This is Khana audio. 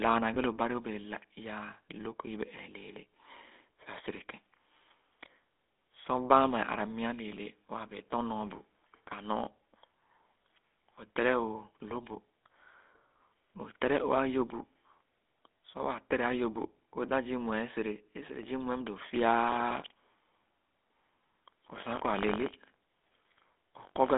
õ-lãã na ghe lo bari, o-bee yãã a, log yibe èè lẽẽle sah, sere kẽn Sor bãn ãmã è aramya lèède, wãã bèé tɔn nɔɔ bu, ka nɔɔ õ-lere õ lõh, bu õ tere ayoh bu. Sor wãa tere ayoh bu, õ dã zii mue è sere è sere zii mue dõõ fi ãã, õ sua kɔr a-lele. O kɔgara